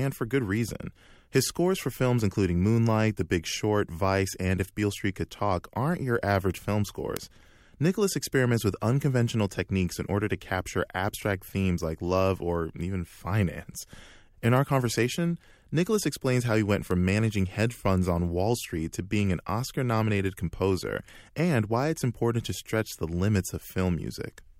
and for good reason. His scores for films including Moonlight, The Big Short, Vice, and If Beale Street Could Talk aren't your average film scores. Nicholas experiments with unconventional techniques in order to capture abstract themes like love or even finance. In our conversation, Nicholas explains how he went from managing hedge funds on Wall Street to being an Oscar nominated composer and why it's important to stretch the limits of film music.